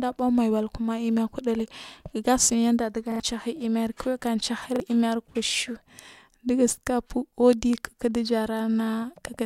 ɗa fuuhmai weu kuma imiɗa kuɗ’uri kig a sim yanɗa ɗuga chahu imir kuga chahu imiri kushu sasit a fuh udi ɗisikarana ɗugu